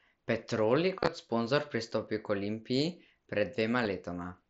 Petrol je kot sponzor pristopil k Olimpiji pred dvema letoma.